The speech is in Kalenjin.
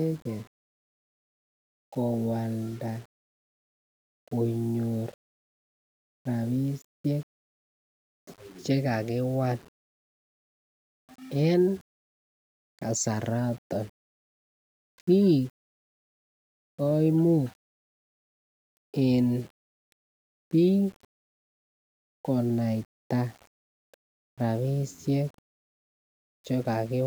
kowalda konyor rabishek chekakiwal en kasaraton koik kiik koimut en bik konaita rabishek chekakiwal.